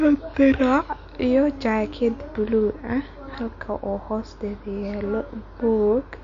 dirac iyo jakad baluu ah oo hosteda yalo buug